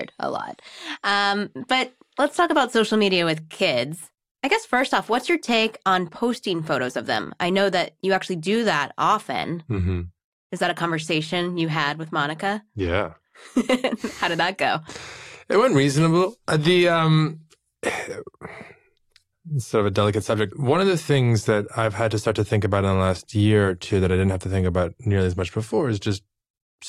a lot. Um, but let's talk about social media with kids. I guess first off, what's your take on posting photos of them? I know that you actually do that often. Mm-hmm. Is that a conversation you had with Monica? Yeah. How did that go? It went reasonable. Uh, the um, sort of a delicate subject. One of the things that I've had to start to think about in the last year or two that I didn't have to think about nearly as much before is just